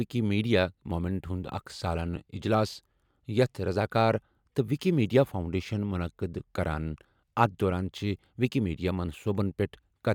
Wikimedia movement ہُنٛد اَکھ سالانہٕ اِجلاس، یَتھ رَضاکار تہٕ وِکیٖمیٖڈیا فاوٗنڈیشَن مُنَقٕد کَران اَتھ دوران چھِ وِکیٖمیٖڈیا مَنصوبَن پؠٹھ کَتھ